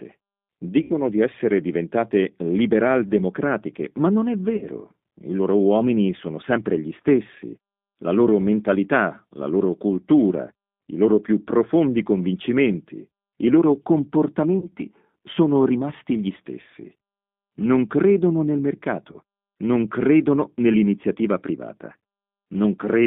Dicono di essere diventate liberal-democratiche, ma non è vero. I loro uomini sono sempre gli stessi. La loro mentalità, la loro cultura, i loro più profondi convincimenti, i loro comportamenti sono rimasti gli stessi. Non credono nel mercato, non credono nell'iniziativa privata, non credono